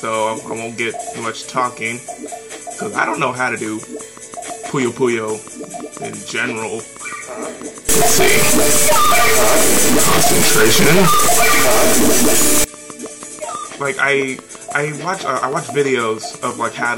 so I won't get much talking. Because I don't know how to do Puyo Puyo in general see. Concentration. Like I, I watch, uh, I watch videos of like how